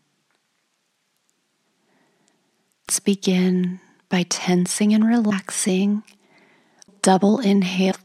Let's begin by tensing and relaxing. double inhale